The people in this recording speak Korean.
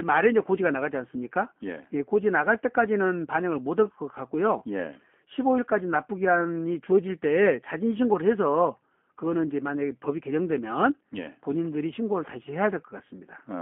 말에 이제 고지가 나가지 않습니까? 예. 예 고지 나갈 때까지는 반영을 못 할 것 같고요. 예. 15일까지 납부 기한이 주어질 때 자진 신고를 해서 그거는 이제 만약에 법이 개정되면 예. 본인들이 신고를 다시 해야 될 것 같습니다.